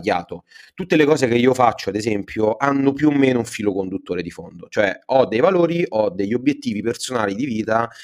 sbagliato. Tutte le cose che io faccio, ad esempio, hanno più o meno un filo conduttore di fondo, cioè ho dei valori, ho degli obiettivi personali di vita